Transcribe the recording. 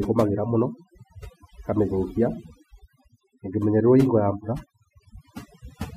nĩĩmĩgũmagĩra mũno ĩkamĩthũkia, ĩngĩmenyererwo hingo ya mbura